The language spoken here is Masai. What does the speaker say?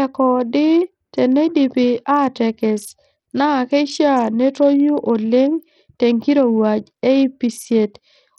Neirrekodi teneidipi aatekes naa keishaa netoyu oleng te nkirouwaj e ipisiet